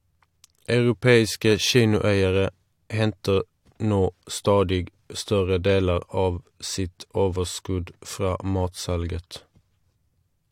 Europeiske kinoeiere henter nå stadig større deler av sitt overskudd fra matsalget.